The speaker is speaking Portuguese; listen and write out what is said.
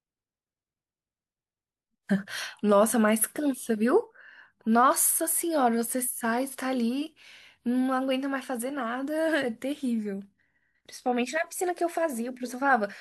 Nossa, mas cansa, viu? Nossa senhora, você sai, está ali, não aguenta mais fazer nada, é terrível. Principalmente na piscina que eu fazia, o professor falava,